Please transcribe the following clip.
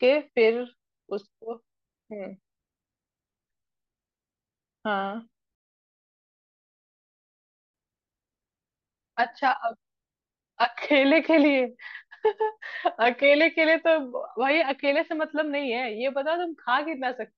के फिर उसको हम्म हाँ अच्छा अकेले के लिए अकेले के लिए तो भाई अकेले से मतलब नहीं है ये बताओ तुम खा कितना सकती